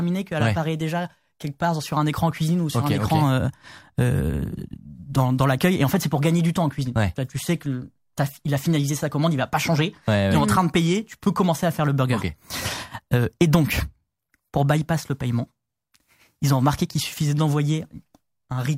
terminé, qu'elle apparaît déjà quelque part sur un écran en cuisine ou sur un écran euh, euh, dans, l'accueil. Et en fait, c'est pour gagner du temps en cuisine. tu sais que il a finalisé sa commande, il va pas changer, il est en train de payer, tu peux commencer à faire le burger. Euh, et donc, pour bypass le paiement, ils ont remarqué qu'il suffisait d'envoyer un